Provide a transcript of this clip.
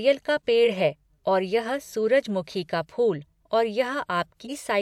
का पेड़ है, औेर यह सूरजमुखी का फूल और यह आपकी साइकिल